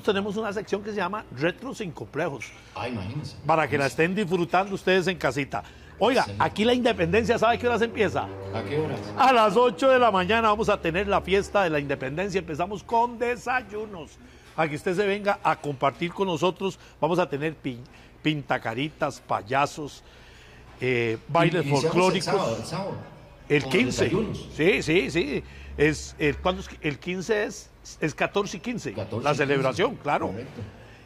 tenemos una sección que se llama Retro sin complejos. Ah, imagínense. Para que la estén disfrutando ustedes en casita. Oiga, aquí la independencia, ¿sabe qué hora se empieza? ¿A qué horas? A las 8 de la mañana vamos a tener la fiesta de la independencia. Empezamos con desayunos. A que usted se venga a compartir con nosotros. Vamos a tener pintacaritas, payasos, eh, bailes folclóricos. El, 15. Sí, sí, sí. Es, el, el 15 es, es 14 y 15. la celebración, claro.